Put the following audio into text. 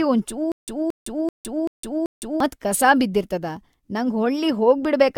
ಒಂಚೂರೂ ಮತ್‌ ಕಸಾ ಬಿದ್ದಿರ್ತದ, ನಂಗ್ ಹೊಳ್ಳಿಹೋಬಿಡ್ಬೇಕ